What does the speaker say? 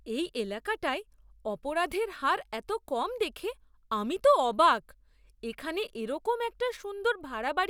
এই এলাকাটায় অপরাধের হার এত কম দেখে আমি তো অবাক! এখানে এরকম একটা সুন্দর ভাড়া বাড়ি